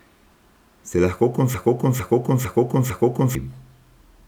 Se lahko konflikt regiji?